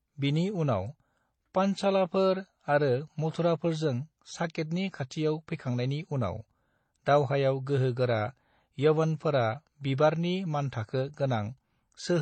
बिनि उनाव, पांचालाफोर आरो मथुराफोरजों साकेतनि खाथियाव फैखांनायनि उनाव, दावहायाव गोहो गोरा, यवनफोरा, बिबारनि-मानथाखो गोनां